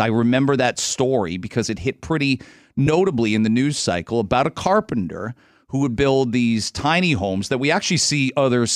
I remember that story because it hit pretty notably in the news cycle about a carpenter who would build these tiny homes that we actually see other